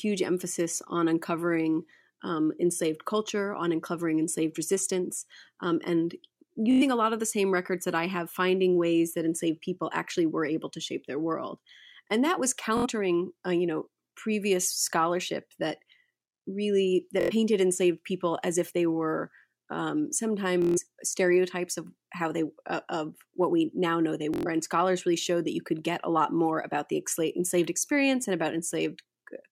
huge emphasis on uncovering um, enslaved culture, on uncovering enslaved resistance, um, and using a lot of the same records that I have, finding ways that enslaved people actually were able to shape their world. And that was countering, uh, you know, previous scholarship that really that painted enslaved people as if they were um, sometimes stereotypes of how they uh, of what we now know they were and scholars really showed that you could get a lot more about the enslaved experience and about enslaved uh,